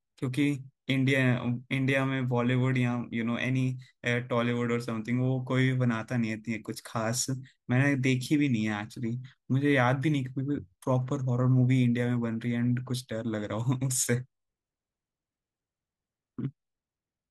क्योंकि India India में बॉलीवुड या यू नो एनी टॉलीवुड और समथिंग वो कोई बनाता नहीं है इतनी कुछ खास मैंने देखी भी नहीं है एक्चुअली मुझे याद भी नहीं कि प्रॉपर हॉरर मूवी इंडिया में बन रही है एंड कुछ डर लग रहा हो उससे